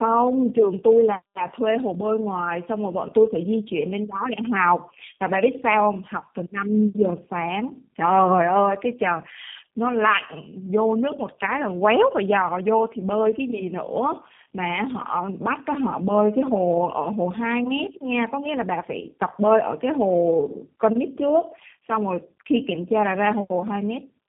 Không, trường tôi là là thuê hồ bơi ngoài xong rồi bọn tôi phải di chuyển đến đó để học. Mà bà biết sao không? Học từ 5 giờ sáng. Trời ơi, cái trời nó lạnh vô nước một cái là quéo và dò vô thì bơi cái gì nữa mà họ bắt đó, họ bơi cái hồ ở hồ 2 mét nha có nghĩa là bà phải tập bơi ở cái hồ con nít trước xong rồi khi kiểm tra là ra hồ hai mét